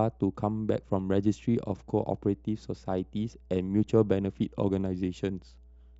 to come back from Registry of Co Operative Societies and Mutual Benefit Organisations